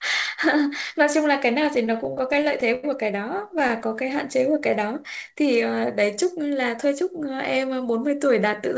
nói chung là cái nào thì nó cũng có cái lợi thế của cái đó và có cái hạn chế của cái đó thì ờ, đấy chúc là thôi chúc ờ, em ờ, 40 tuổi đạt tự